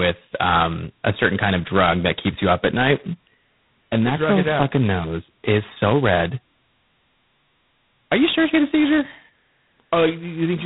with um, a certain kind of drug that keeps you up at night, and that girl's fucking nose is so red. Are you sure she had a seizure? Oh, you think she's